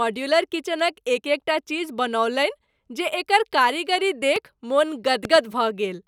Modular किचनक एक एकटा चीज बनौलनि जे एकर कारीगरी देखि मन गदगद भऽ गेल।